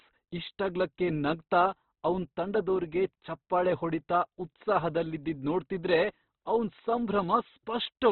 ಇಷ್ಟಗ್ಲಕ್ಕೆ ನಗ್ತಾ ಅವ್ನ್ ತಂಡದೋರ್ಗೆ ಚಪ್ಪಾಳೆ ಹೊಡೀತಾ ಉತ್ಸಾಹದಲ್ಲಿದ್ದಿದ್ದ್ ನೋಡ್ತಿದ್ರೆ ಅವ್ನ್ ಸಂಭ್ರಮ ಸ್ಪಷ್ಟವಾಗ್